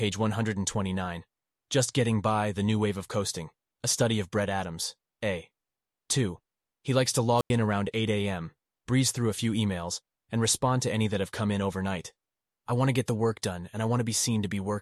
page 129. Just Getting By The New Wave of Coasting. A Study of Brett Adams. A. 2. He likes to log in around 8 a.m., breeze through a few emails, and respond to any that have come in overnight. I want to get the work done and I want to be seen to be